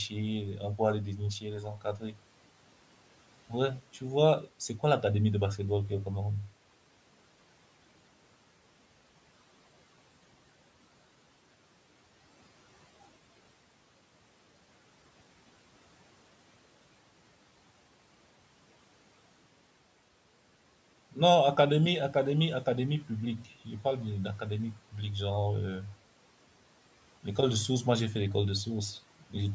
dénicher, on pourra les dénicher, les encadrer. Ouais, tu vois, c'est quoi l'académie de basketball qui est au Cameroun? Non, académie, académie, académie publique. Je parle d'une- académie publique, genre euh, l'école de source. Moi, j'ai fait l'école de source. J'étais